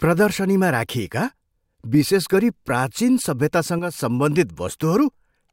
प्रदर्शनीमा राखिएका, विशेषगरी प्राचिन सभ्यतासँग सम्बन्धित, वस्तुहरू